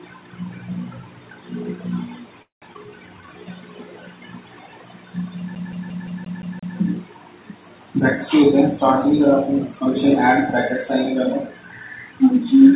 brackets के होते हैं स्टार्ट नहीं आप फंक्शन एंड ब्रैकेट साइन करना